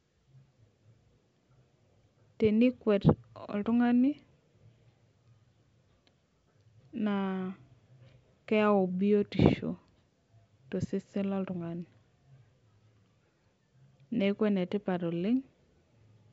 tenikwet oltung'ani naa keyau biotisho too sesen loo oltung'ani neeku enetipata oleng